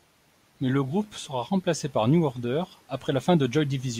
Mais le groupe sera remplacé par New Order après la fin de Joy Division.